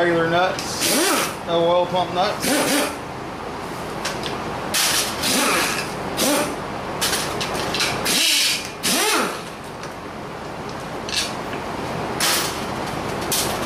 Regular nuts. No oil pump nuts.